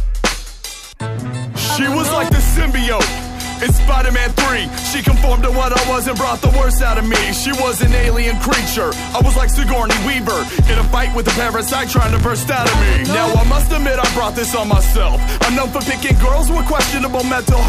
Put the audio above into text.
She was like the symbiote it's Spider-Man 3 She conformed to what I was and brought the worst out of me She was an alien creature I was like Sigourney Weaver In a fight with a parasite trying to burst out of me Now I must admit I brought this on myself I'm known for picking girls with questionable mental